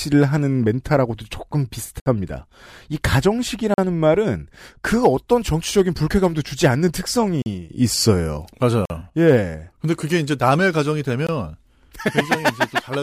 하는 멘탈하고도 조금 비슷합니다. 이 가정식이라는 말은 그 어떤 정치적인 불쾌감도 주지 않는 특성이 있어요. 맞아요. 예. 근데 그게 이제 남의 가정이 되면 굉장히 이제 또 달라지는